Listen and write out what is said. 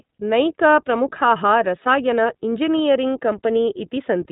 नैक प्रमुखाः रसायन इञ्जिनीयरिङ्ग् कम्पनी इति सन्ति।